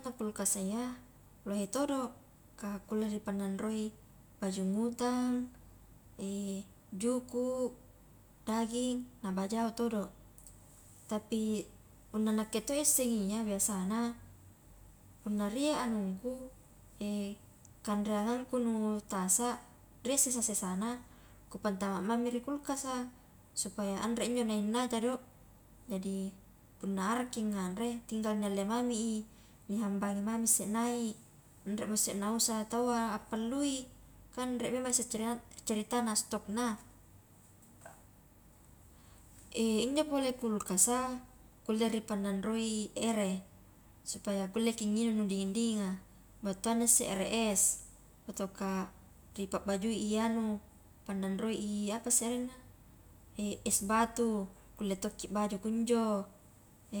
kulkas iya lohe todo, kah kulle ripananroi kaju ngutang, juku, daging, na bajao todo, tapi punna nakke to isseng iya biasana punna rie anungku kanreangangku nu tasa rie sesa-sesana kupantama mami ri kulkas a, supaya anre injo na innaja do jadi punna arakki nganre tinggal nialle mami i nihambangi mami isse nai anremo isse nausa taua appallui, kan rie memang ceritana stokna, injo pole kulkas a kulle ni pananroi ere, supaya kulleki nginung nu dinging-dinginga, battuanna isse air es, ataukah ripabbajui i anu pannanroi i apasse arenna es batu, kulle tokki baju kunjo,